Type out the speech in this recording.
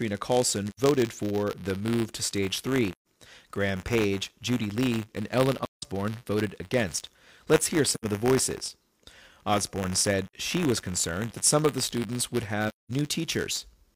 Callsen voted for the move to stage three. Graham Paige, Judy Le, and Ellen Osborne voted against. Let's hear some of the voices. Osborne said she was concerned that some of the students would have new teachers.